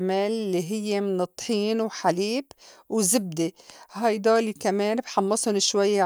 الّي هيّ من الطحين وحليب وزبدة هيدولي كمان بحمّصن شوي